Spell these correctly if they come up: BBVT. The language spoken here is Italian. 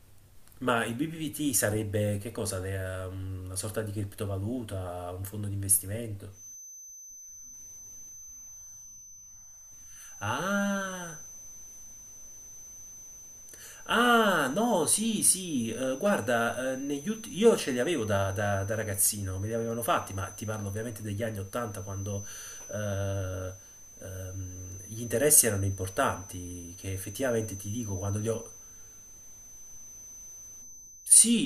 Ma il BBVT sarebbe che cosa? De- um, Una sorta di criptovaluta, un fondo di investimento? Ah, ah, no, sì, sì, eh, guarda, eh, negli ulti- io ce li avevo da, da- da ragazzino, me li avevano fatti, ma ti parlo ovviamente degli anni 80 quando eh, ehm, gli interessi erano importanti, che effettivamente ti dico, quando li ho, Sì,